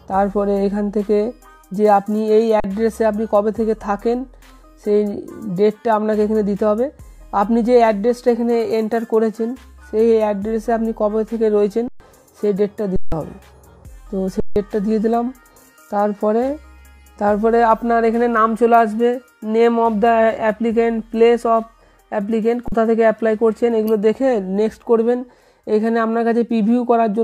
তারপরে এখান থেকে যে আপনি এই অ্যাড্রেসে আপনি কবে থেকে থাকেন সেই ডেটটা আপনাকে এখানে দিতে হবে আপনি যে অ্যাড্রেসটা এখানে এন্টার করেছেন সেই অ্যাড্রেসে আপনি কবে থেকে রয়েছেন সেই ডেটটা হবে তো সেই ডেটটা দিয়ে দিলাম তারপরে তারপরে আপনার এখানে নাম চলে আসবে name of the applicant place of applicant কোথা থেকে অ্যাপ্লাই করছেন এগুলো দেখে নেক্সট করবেন এখানে আপনার কাছে প্রিভিউ করার জন্য